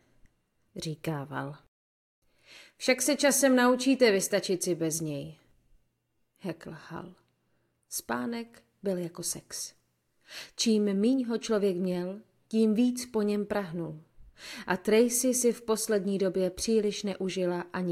říkával. Však se časem naučíte vystačit si bez něj. Jak lhal. Spánek byl jako sex. Čím míň ho člověk měl, tím víc po něm prahnul. A Tracy si v poslední době příliš neužila ani